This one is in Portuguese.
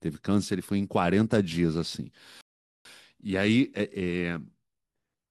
Teve câncer e foi em 40 dias, assim. E aí é, é-